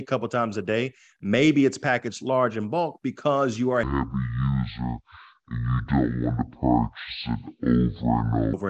couple times a day maybe it's packaged large in bulk because you are a heavy user and you don't want to purchase it over and over